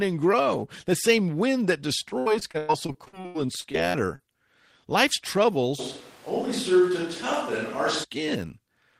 and grow. The same wind that destroys can also cool and scatter. Life's troubles only serve to toughen our skin,